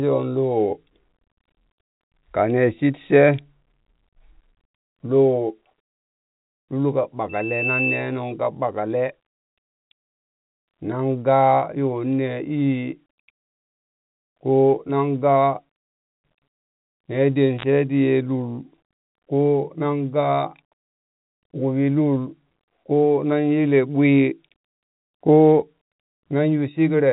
sho lon kane shitshe lo lul ka ɓakle nanne nungka ɓakle nan ga yo nen ii ko nan ga ne den she tiye lul ko nan ga wuɓi lul ko nan yele ɓwi ko nan yu shikiret